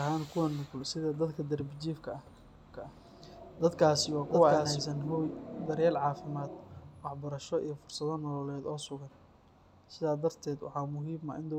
ahaan kuwa nugul sida dadka darbi jiifka ah. Dadkaasi waa kuwa aan haysan hoy, daryeel caafimaad, waxbarasho iyo fursado nololeed oo sugan. Sidaa darteed, waxaa muhiim ah in